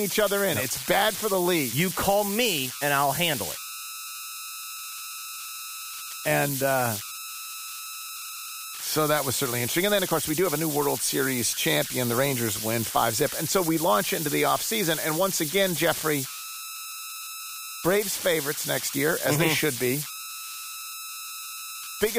each other in. Yep. It's bad for the league. You call me, and I'll handle it." And uh, so that was certainly interesting. And then, of course, we do have a new World Series champion. The Rangers win five zip, and so we launch into the offseason. And once again, Jeffrey Braves favorites next year, as mm-hmm. they should be. Biggest